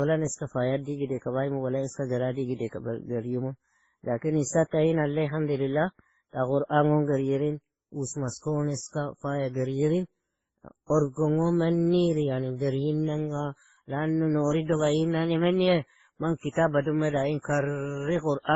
Wala an iska fayad digideaka faymun, waa eska gera digideaka geriumun. Lakin isata ain allay, حمد لله, ta قران gon geririn, uos mas kon eska faya geririn, orgon gon manniri, yani gerinanga lanu nouridog ain nane menye, man kitaba dumeda ain karri قران